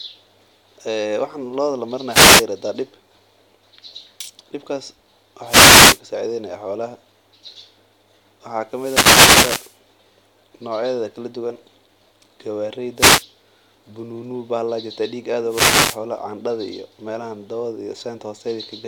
Waxan looda lamarinayo waxaa ladahaa dib, wax yaabaha badan ayuu lacawiyaa, shikinta ayuu kacawiya, waa